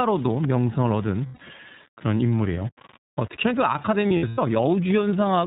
명성을 얻은 그런 인물이에요. 어, 특히나 그 아카데미에서요 여우주연상하고